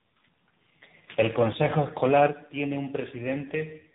El consejo escolar tiene un presidente